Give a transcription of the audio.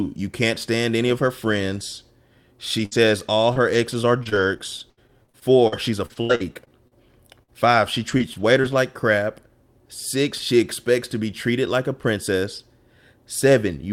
you can't stand any of her friends. She says all her exes are jerks. Four, she's a flake. Five, she treats waiters like crap. Six, she expects to be treated like a princess. Seven, you